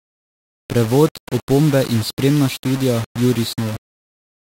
Prevod, opombe in spremna študija Jurij Snoj.